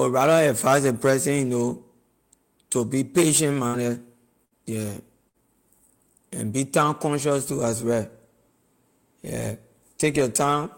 will rather advise ley person you know to be patient minded yeah and be time cautious too as well yeah take your time